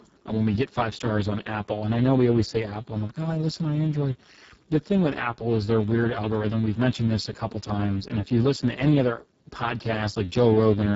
uh, when we get five stars on Apple. And I know we always say Apple, and I'm like, oh, I listen on Android. The thing with Apple is their weird algorithm. We've mentioned this a couple times, and if you listen to any other podcast like Joe Rogan or